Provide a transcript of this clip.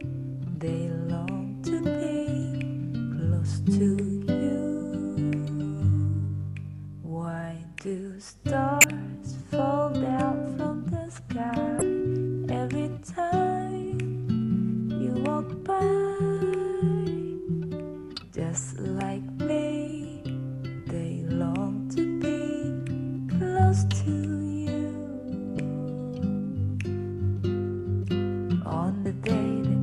they long to be close to you. the stars fall down from the sky every time you walk by, just like me, they long to be close to you on the day that